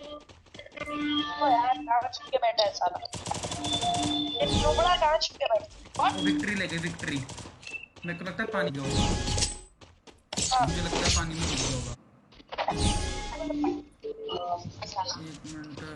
तो यार कहाँ छुप के बैठा है साला ये चोपड़ा कहाँ छुप के बैठा विक्ट्री लेके विक्ट्री मेरे को लगता है पानी गया होगा हाँ। मुझे लगता है पानी में डूब गया होगा एक मिनट